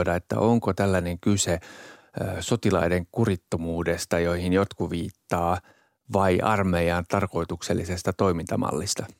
että onko tällainen kyse sotilaiden kurittomuudesta, joihin jotkut viittaa, vai armeijan tarkoituksellisesta toimintamallista?